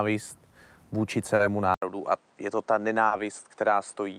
vůči celému národu a je to ta nenávist, která stojí